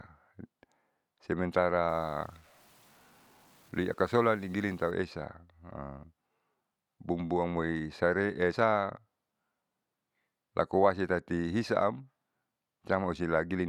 Sementara liakasola ni giling tauesa bumbuamoi sare esa lakoasi tati isaam siam osilagiling